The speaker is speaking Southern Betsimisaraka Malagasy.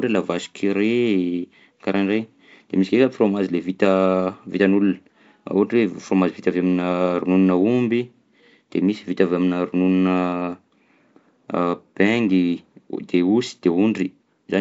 hoe la vache qui rit karahan'regny; de misy ndraika frômazy lay vita vitan'olona, ohatra hoe frômazy vita avy aminà rononon'aomby, de misy vita avy aminà ronononà bengy o- de osy de ondry, zany